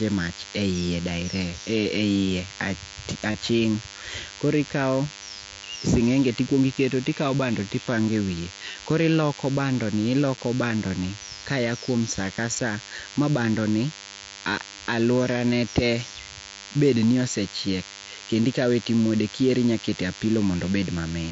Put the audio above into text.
e mach e iye aching' koro ikawo sing'enge tikwongi iketo tikawo bando tipange wiye. Koro iloko bandoni iloko bandoni kaya kuom sakasa ma bandoni alworane te bedni osechiek kendi ikawe timwode, kiero inyalo kete apilo mondo obed mamit.